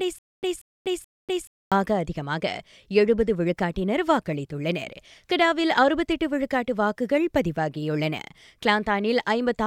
ஆக அதிகமாக எழுபது விழுக்காட்டினர் வாக்களித்துள்ளனர் கிடாவில் அறுபத்தெட்டு விழுக்காட்டு வாக்குகள் பதிவாகியுள்ளன கிளாந்தானில் ஐம்பத்தாறு